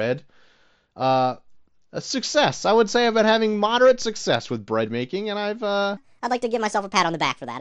bread. Uh, a success. I would say I've been having moderate success with bread making, and I've uh, I'd like to give myself a pat on the back for that.